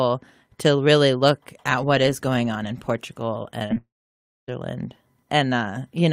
to really look at what is going on in Portugal and Switzerland and uh, you